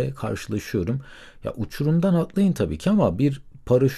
karşılaşıyorum. Ya uçurumdan atlayın tabii ki ama bir